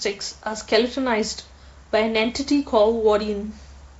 mystics are skeletonized by an entity called Gwdion.